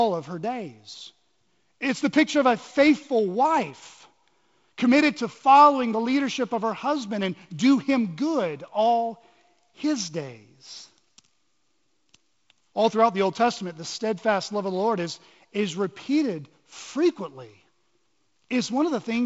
of her days. It's the picture of a faithful wife committed to following the leadership of her husband and do him good all his days. All throughout the Old Testament, the steadfast love of the Lord is, is repeated frequently is one of the things